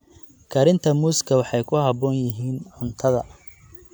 Karinta muusku waxay ku habboon yihiin cuntada.